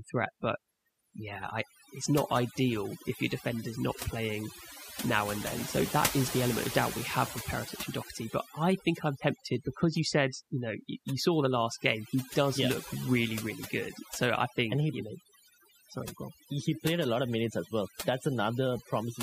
threat, but yeah, I, it's not ideal if your defender's not playing now and then. So that is the element of doubt we have with Perisic and Doherty. But I think I'm tempted because you said, you know, you, you saw the last game. He does yep. look really, really good. So I think, and he, you know, sorry, go on. He played a lot of minutes as well. That's another promising